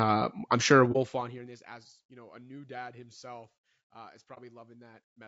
Uh, I'm sure Wolfond hearing this as you know a new dad himself uh, is probably loving that